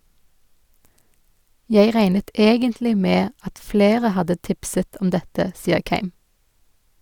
Jeg regnet egentlig med at flere hadde tipset om dette, sier Keim.